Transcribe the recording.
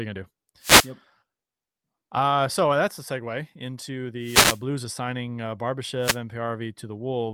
you gonna do? Yep. Uh, so that's a segue into the uh, Blues assigning uh, Barbashev and Paajarvi to the Wolves